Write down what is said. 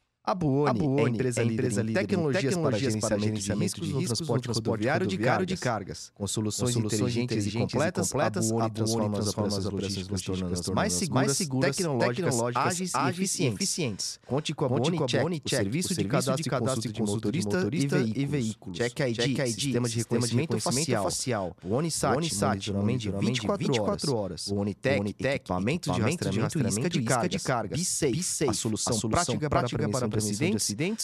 A Buoni é empresa líder em tecnologias para gerenciamento de riscos no transporte rodoviário de cargas. Com soluções inteligentes e completas, a Buoni transforma as operações logísticas tornando-as mais seguras, tecnológicas, ágeis e eficientes. Conte com a Buoni Check, o serviço de cadastro e consulta de motorista e veículos. Check ID, sistema de reconhecimento facial. Sat monitoramento de 24 horas. Tech equipamento de rastreamento e isca de cargas. BeSafe, a solução prática para a prevenção de acidentes.